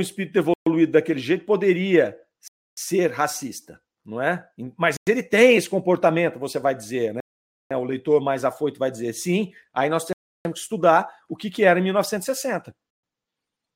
espírito evoluído daquele jeito poderia ser racista? não é? Mas ele tem esse comportamento, você vai dizer, né? O leitor mais afoito vai dizer sim. Aí nós temos que estudar o que, que era em 1960,